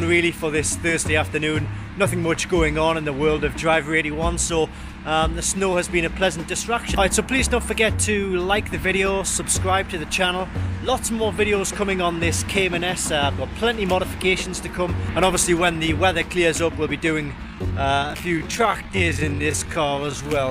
really for this Thursday afternoon nothing much going on in the world of Driver 81 so um, the snow has been a pleasant distraction. Alright so please don't forget to like the video, subscribe to the channel, lots more videos coming on this Cayman S, uh, I've got plenty modifications to come and obviously when the weather clears up we'll be doing uh, a few track days in this car as well